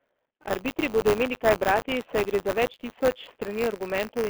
Arbitri bodo imeli kaj brati, saj gre za več tisoč strani argumentov